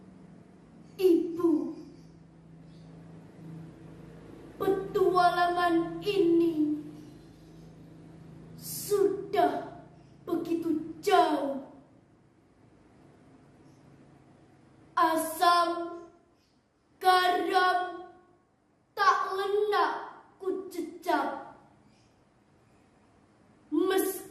Ibu Petualangan ini